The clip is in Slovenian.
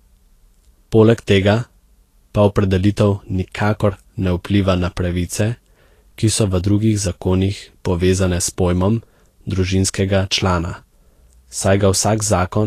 Poleg tega pa opredelitev nikakor ne vpliva na pravice, ki so v drugih zakonih povezane s pojmom družinskega člana, saj ga vsak zakon